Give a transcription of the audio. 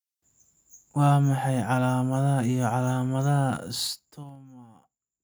Waa maxay calaamadaha iyo calaamadaha Stomatocytosis